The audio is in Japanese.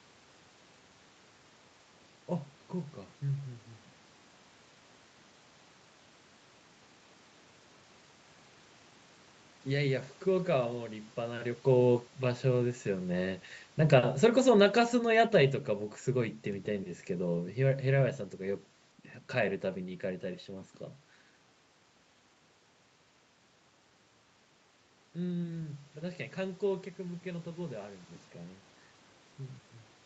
あ、福岡。うんうんうんいやいや、福岡はもう立派な旅行場所ですよね。なんか、それこそ中洲の屋台とか僕すごい行ってみたいんですけど、ひら平林さんとかよく帰るたびに行かれたりしますかうーん、確かに観光客向けのところではあるんですかね。うん、う